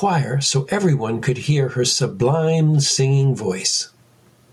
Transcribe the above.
choir so everyone could hear her sublime singing voice.